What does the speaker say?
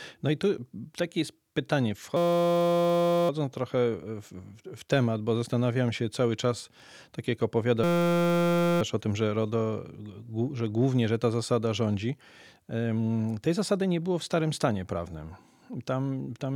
No i tu taki jest pytanie, wchodząc trochę w, w, temat, bo zastanawiam się cały czas, tak jak opowiadasz o tym, że RODO, że głównie, że ta zasada rządzi. Tej zasady nie było w starym stanie prawnym. Tam, tam